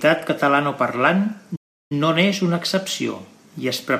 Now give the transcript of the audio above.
catalanoparlant no n'és una excepció i es